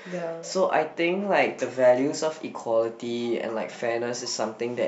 so I think like the values of equality and like fairness is something that